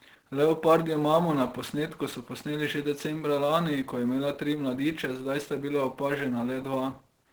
Leopardjo mamo na posnetku so posneli že decembra lani, ko je imela tri mladiče, zdaj sta bila opažena le dva.